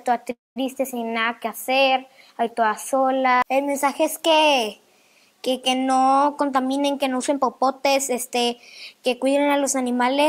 toda triste, sin nada que hacer, ahí toda sola. El mensaje es que que, no contaminen, que no usen popotes, este, que cuiden a los animales,